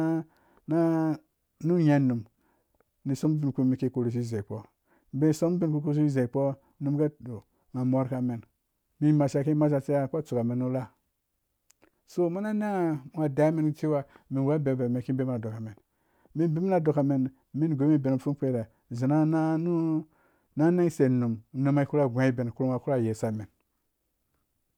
nan nyenum ni som ubin kpi mum ki kore kusi zei kpo ibai som bin kpi ki koke kusi zeikpo unum kpe gor gee ngha a mork mum mimasha ki mashace a kpe tsuke men ru rha. so mõ na nan ha ngha deiwa men cewa men iwubika bema adoka sa nan na nang sei unum, unum ai gii ben ifura yeisa men